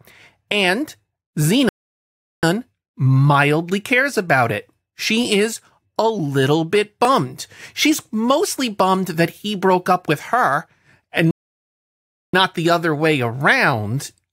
and Zenon mildly cares about it. She is a little bit bummed. She's mostly bummed that he broke up with her and not the other way around,